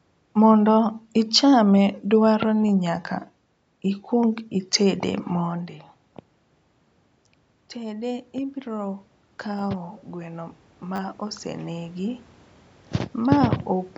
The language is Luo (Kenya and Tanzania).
Mondo ichame dwaroni nyaka ikuong itede mondi. Tede ibrokao gweno maosenegi ma opog